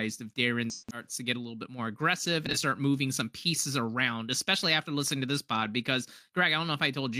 if Darren starts to get a little bit more aggressive and start moving some pieces around, especially after listening to this pod. Because, Greg, I don't know if I told